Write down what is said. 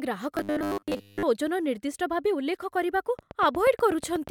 ଗ୍ରାହକଜଣକ କେକ୍‌ଟିର ଓଜନ ନିର୍ଦ୍ଦିଷ୍ଟ ଭାବେ ଉଲ୍ଲେଖ କରିବାକୁ ଆଭଏଡ୍ କରୁଛନ୍ତି।